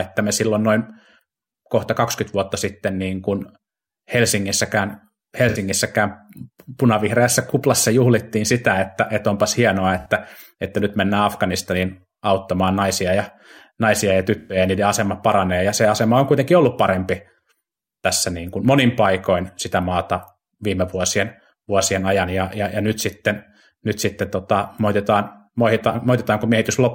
että me silloin noin kohta 20 vuotta sitten niin kuin Helsingissäkään, Helsingissäkään punavihreässä kuplassa juhlittiin sitä, että, että onpas hienoa, että, että nyt mennään Afganistaniin auttamaan naisia ja, naisia ja tyttöjä ja niiden asema paranee. Ja se asema on kuitenkin ollut parempi tässä niin kuin monin paikoin sitä maata viime vuosien, vuosien ajan. Ja, ja, ja nyt sitten, nyt sitten tota, moitetaan moititaan, kun miehitys